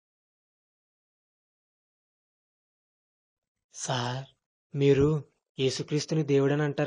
sir మీరు యేసుక్రీస్తుని దేవుడని అంటారు